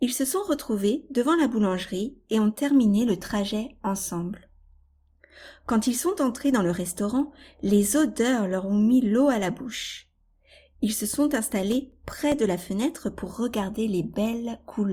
Ils se sont retrouvés devant la boulangerie et ont terminé le trajet ensemble. Quand ils sont entrés dans le restaurant, les odeurs leur ont mis l'eau à la bouche. Ils se sont installés près de la fenêtre pour regarder les belles